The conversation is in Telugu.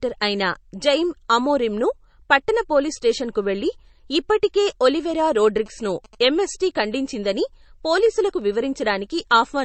అయిన జైమ్ అమోరిమ్ను పట్టణ పోలీస్ స్టేషన్కు వెళ్లి, ఇప్పటికే ఒలివెరా రోడ్రిగ్స్ను ఎంఎస్టి ఖండించిందని పోలీసులకు వివరించడానికి